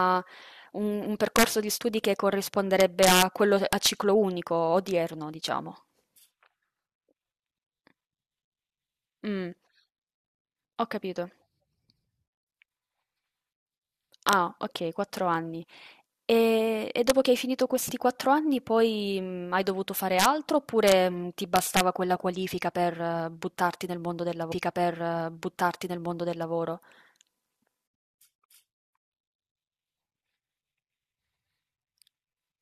un un percorso di studi che corrisponderebbe a quello a ciclo unico odierno, diciamo. Mh, ho capito. Ah, okay, 4 anni. E e dopo che hai finito questi 4 anni poi, mhmm, hai dovuto fare altro oppure, mhmm, ti bastava quella qualifica per eh, buttarti nel mondo del lavoro?